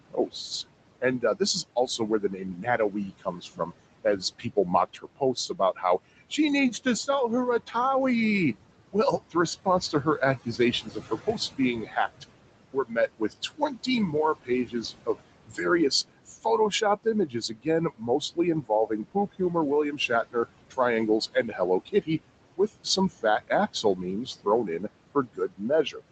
posts. And uh, this is also where the name Natawee comes from, as people mocked her posts about how she needs to sell her a Well, the response to her accusations of her posts being hacked were met with 20 more pages of various photoshopped images, again, mostly involving poop humor, William Shatner, triangles, and Hello Kitty, with some fat axle memes thrown in for good measure,